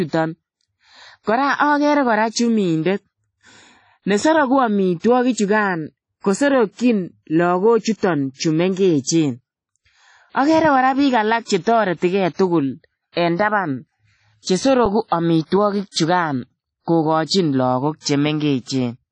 Kora agere kora chumindet nesorogu amitwogichugan kosorokyin lagochuton chu mengechen. Agere kora biik alak che toretige tugul en taban che sorugu amitwogik chugan kogochin lagok che mengechen.